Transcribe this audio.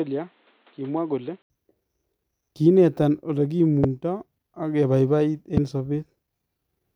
kimwa kole: kinetan ole kimuunydoo ak kebaybayit en sobeet